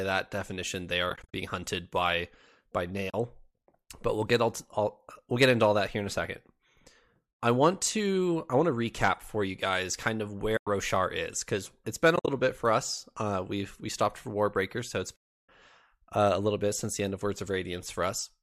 that definition, they are being hunted by by Nale. But we'll get all, all we'll get into all that here in a second. I want to I want to recap for you guys kind of where Roshar is because it's been a little bit for us. Uh, we've we stopped for Warbreaker, so it's uh, a little bit since the end of Words of Radiance for us.